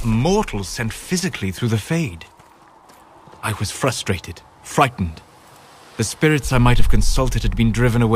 Mortals sent physically through the Fade. I was frustrated, frightened. The spirits I might have consulted had been driven